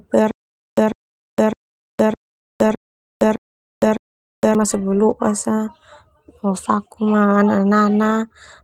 Koper kasmasuk baloas